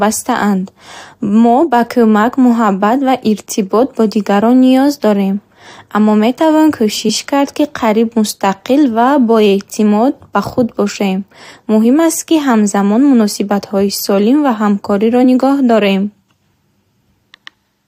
вобастаанд. Мо ба кӯмак, муҳаббат ва иртибот бо дигарон ниёз дорем. Аммо метавон кӯшиш кард, ки қариб мустақил ва боэътимод ба худ бошем. Муҳим аст, ки ҳамзамон муносибатҳои солим ва ҳамкориро нигоҳ дорем.